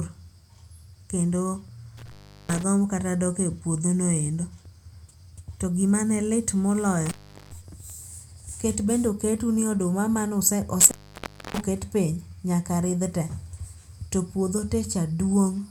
kendo gomb kata dok e puodho no endo. To gima ne lit moloyo, ket bende oket u ni oduma mane moket piny nyaka ridh te. To puodho te cha duong'